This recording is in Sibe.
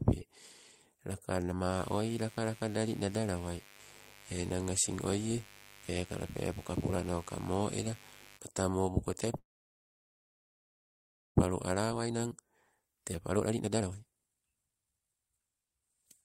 lakama o, oie lakalakadali nadalawai enang asin oie, pepoka pola noka moela matamobuko te palo alawai nan palolali nadalawai.